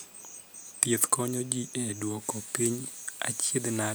Thieth konyo jii e duoko piny achiedhnade